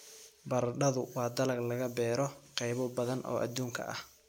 Baradhadu waa dalag laga beero qaybo badan oo adduunka ah.